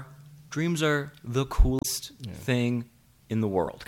dreams are the coolest yeah. thing in the world